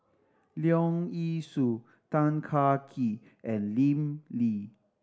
Leong Yee Soo Tan Kah Kee and Lim Lee